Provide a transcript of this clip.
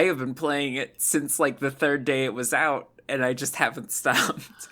have been playing it since like the third day it was out, and I just haven't stopped.